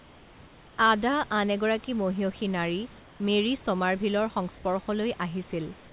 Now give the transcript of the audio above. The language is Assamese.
আডা আন এগৰাকী মহিয়সী নাৰী মেৰী ছমাৰভিলৰ সংস্পৰ্শলৈ আহিছিল